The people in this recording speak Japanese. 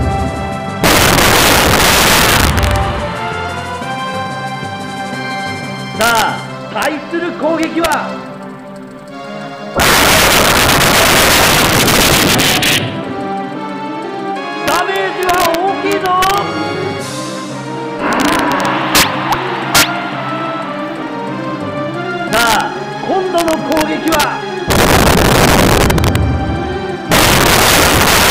さあ対する攻撃はダメージは大きいぞさあ今度の攻撃は